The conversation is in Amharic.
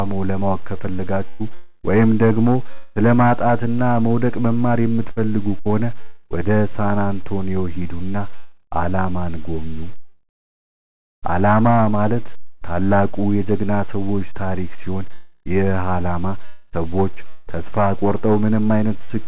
ለማወቅ ከፈለጋችሁ ወይም ደግሞ ስለ ማጣትና መውደቅ መማር የምትፈልጉ ከሆነ ወደ ሳን አንቶኒዮ ሂዱና አላማን ጎብኙ። አላማ ማለት ታላቁ የጀግና ሰዎች ታሪክ ሲሆን ይህ ሰዎች ተስፋ ቆርጠው ምንም አይነት ስኬት